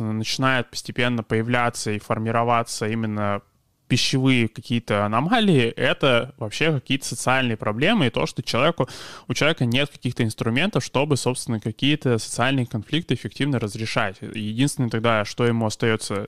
начинают постепенно появляться и формироваться именно пищевые какие-то аномалии, это вообще какие-то социальные проблемы и то, что человеку, у человека нет каких-то инструментов, чтобы, собственно, какие-то социальные конфликты эффективно разрешать. Единственное тогда, что ему остается,